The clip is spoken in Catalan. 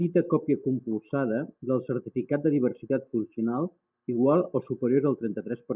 còpia compulsada del certificat de diversitat funcional igual o superior al trenta-tres per